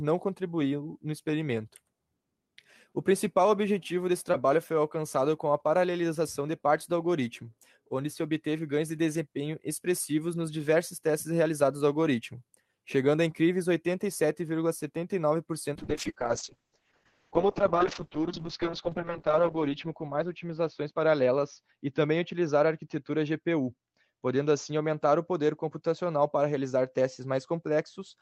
não contribuiu no experimento. O principal objetivo desse trabalho foi alcançado com a paralelização de partes do algoritmo, onde se obteve ganhos de desempenho expressivos nos diversos testes realizados do algoritmo chegando a incríveis 87,79% de eficácia. Como trabalho futuros, buscamos complementar o algoritmo com mais otimizações paralelas e também utilizar a arquitetura GPU, podendo assim aumentar o poder computacional para realizar testes mais complexos,